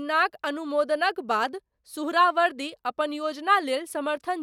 जिन्नाक अनुमोदनक बाद, सुहरावर्दी, अपन योजना लेल समर्थन